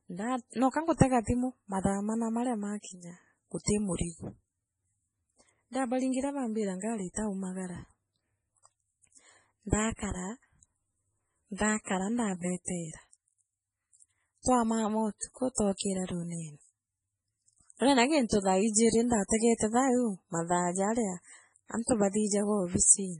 Ndaa noka ngutega thimu mathaa mara maria makirya guti murigo. ndabarabiringe ba mbira ngarita umakara ndakara ndakaranda beetena twamama utuku twokira ruunene ruunene giintu thaa ijiri ndategete thaa uu mathaa jaaria antu bachiijaga obisine